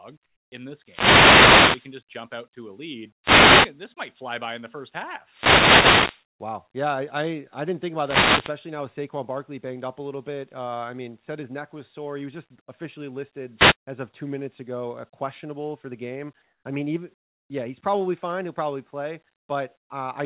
in this game. If Philly can just jump out to a lead, this is gonna, this might fly by in the first half. Wow. Yeah, I, I, I didn't think about that too, especially now with Saquon Barkley banged up a little bit. Uh, I mean, said his neck was sore. He was just officially listed as of two minutes ago, a uh, questionable for the game. I mean, even yeah, he's probably fine. He'll probably play, but uh, I